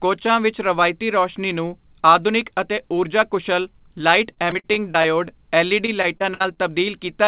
ਕੋਚਾਂ ਵਿੱਚ ਰਵਾਇਤੀ ਰੋਸ਼ਨੀ ਨੂੰ ਆਧੁਨਿਕ ਅਤੇ ੳਰਜਾ ਕੁਸ਼ਲ ਲਾਈਟ ਐਮੀਟਿੰਗ ਡਾਇਓਡ ਐੱਲਈਡੀ ਲਾਈਟਾਂ ਨਾਲ ਤਬਦੀਲ ਕੀਤਾ